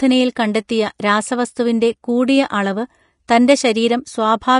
കണ്ടെത്തിയ രാസവസ്തുവിന്റെ കൂടിയ അളവ് തൻറെ ശരീരം സ്വാഭാവികമായി